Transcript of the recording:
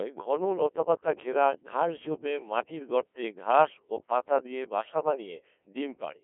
ঘন লতাপাতা ঘেরা ঘাসঝোপে মাটির গর্তে ঘাস ও পাতা দিয়ে বাসা বানিয়ে ডিম পাড়ে